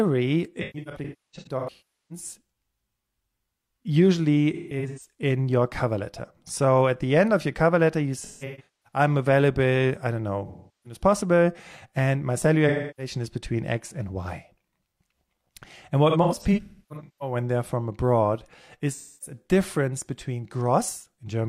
salary in your application documents usually is in your cover letter. So at the end of your cover letter, you say, I'm available, I don't know, possible, and my salary is between X and Y. And what most people don't know when they're from abroad is difference between gross, in Germany